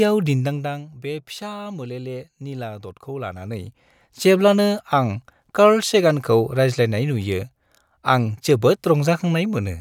दिनदांदां बे फिसा मोलेले निला दटखौ लानानै जेब्लानो आं कार्ल सेगानखौ रायज्लायनाय नुयो आं जोबोद रंजाखांनाय मोनो।